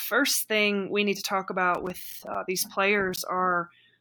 first thing we need to talk about with uh, these players are